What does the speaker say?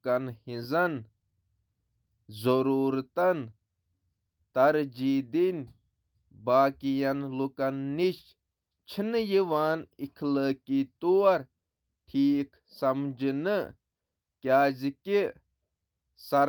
ہنٛد اخلأقی اصول مطأبق، کنہہ لوکن ہنٛز ضروریاتن پیٹھ واریہن لوکن ہنٛز ضروریاتن ترجیح دیُن ہیکہٕ